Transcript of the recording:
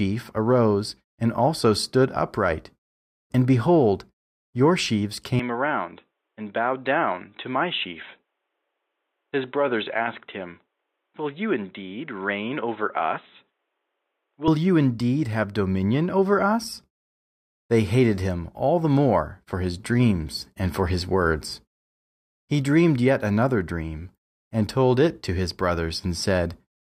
sheaf arose and also stood upright. And behold, your sheaves came around and bowed down to my sheaf. His brothers asked him, Will you indeed reign over us? Will you indeed have dominion over us? They hated him all the more for his dreams and for his words. He dreamed yet another dream and told it to his brothers, and said,